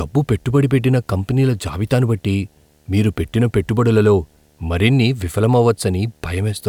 డబ్బు పెట్టుబడి పెట్టిన కంపెనీల జాబితాను బట్టి, మీరు పెట్టిన పెట్టుబడులలో మరిన్ని విఫలమవచ్చని భయమేస్తోంది.